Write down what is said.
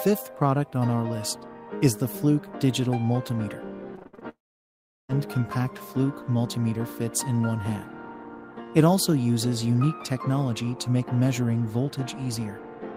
fifth product on our list is the Fluke Digital Multimeter. high-end compact Fluke multimeter fits in one hand. It also uses unique technology to make measuring voltage easier.